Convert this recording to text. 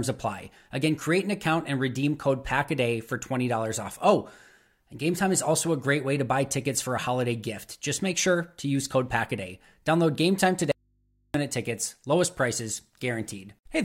apply. Again, create an account and redeem code PACKADAY for $20 off. Oh, and Game Time is also a great way to buy tickets for a holiday gift. Just make sure to use code PACKADAY. Download Game Time today, minute tickets, lowest prices, guaranteed. Hey